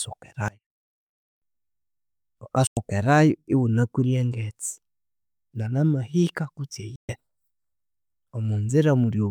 owerisokerayo, wukasokerayo yiwunakwire engitsi nganamahika kutsi eyehe omwazira mulhi